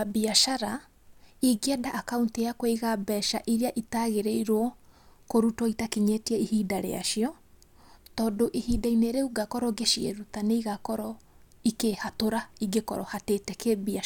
mbiacara, ingĩenda akaũnti ya kũiga mbeca iria itagĩrĩorwo kũrutwo itakinyĩte ihinda rĩacio, tondũ ihinda-inĩ rĩũ ngakorwo ngĩciĩruta ngakorwo ikĩhatũra ingĩkorwo hatĩte kĩmbiacara.